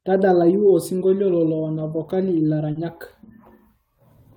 tadalayu osingolio lolowanavokali ilaranyak